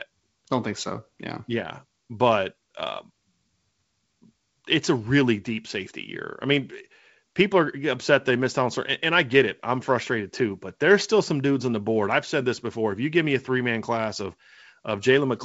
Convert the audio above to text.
Don't think so. Yeah, yeah, but um, it's a really deep safety year. I mean, people are upset they missed out on, and, and I get it. I'm frustrated too, but there's still some dudes on the board. I've said this before. If you give me a three man class of of Jalen